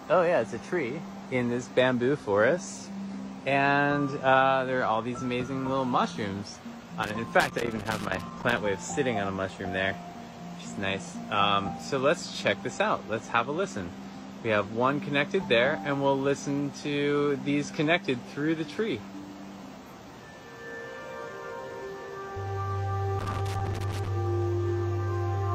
oh yeah, it's a tree in this bamboo forest, and uh, there are all these amazing little mushrooms on uh, it. In fact, I even have my PlantWave sitting on a mushroom there, which is nice. Um, so let's check this out. Let's have a listen. We have one connected there, and we'll listen to these connected through the tree.